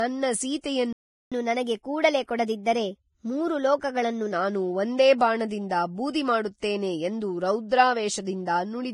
ನನ್ನ ಸೀತೆಯನ್ನು ನನಗೆ ಕೂಡಲೇ ಕೊಡದಿದ್ದರೆ ಮೂರು ಲೋಕಗಳನ್ನು ನಾನು ಒಂದೇ ಬಾಣದಿಂದ ಬೂದಿ ಮಾಡುತ್ತೇನೆ ಎಂದು ರೌದ್ರಾವೇಶದಿಂದ